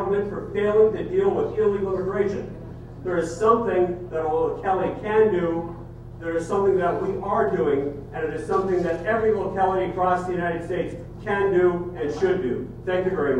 government for failing to deal with illegal immigration. There is something that locality can do, there is something that we are doing, and it is something that every locality across the United States can do and should do. Thank you very